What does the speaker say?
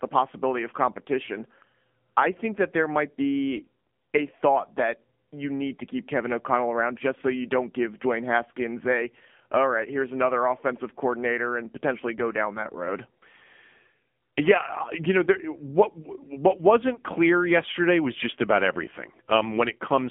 the possibility of competition, I think that there might be a thought that you need to keep Kevin O'Connell around just so you don't give Dwayne Haskins a, all right, here's another offensive coordinator and potentially go down that road. Yeah, you know, there, what what wasn't clear yesterday was just about everything um, when it comes